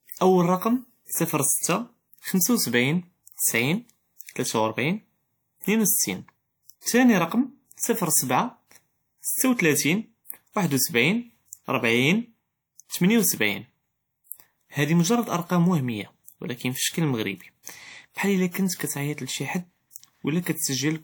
אול רקם צפרא סתה, חמסה ו שבעין תסעין, תלאתה ו רבעין, תנים או סתין, תאני רקם צפרא שבעה סתה ו תלאתין, אחד או שבעין, רבעין תמניה ו שבעין, האדי מוג'רד אקרים ו המיה ו לקין בפשכל מג'רבי, כחאל לה כנתי קתיעט לשי אחד ולה קתסג'ל